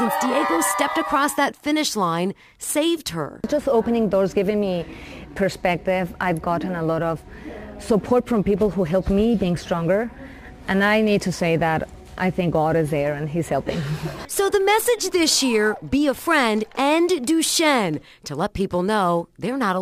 since Diego stepped across that finish line saved her. Just opening doors, giving me perspective. I've gotten a lot of support from people who helped me being stronger. And I need to say that I think God is there and He's helping. So, the message this year be a friend and Duchenne to let people know they're not